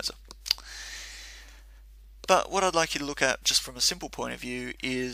but what I'd like you to look at just from a simple point of view is